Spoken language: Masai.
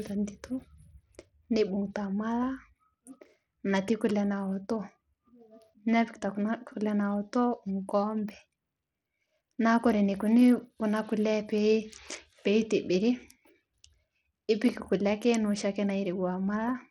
ntitoo neibung'ita malaa natii kule nawotoo nepikita kuna kule nawoto nkoompe naa kore neikoni kuna kule peitibiri ipik kule ake noshi narewa malaa